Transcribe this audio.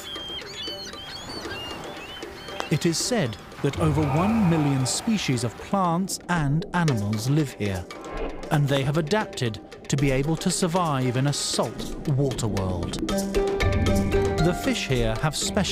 It is said that over one million species of plants and animals live here, and they have adapted to be able to survive in a salt water world. The fish here have